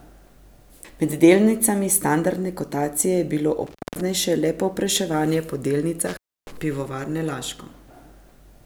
Med delnicami standardne kotacije je bilo opaznejše le povpraševanje po delnicah Pivovarne Laško.